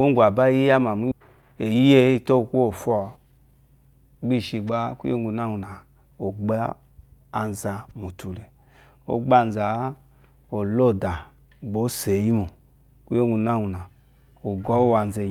ŋgwù à bâ yíyámà múnyɛ̀wà, è yi yí ěé i tó kwuwô fɔ̂ɔ́. Gbá i shi gbá kwúyè úŋgwunáŋgwunà o anza mùtu le. Ó gbá anza ǎ, ò lá òdà ô sè yí mò. Kwúyè úŋgwunángwunà, ùgɔ́ úwù anza è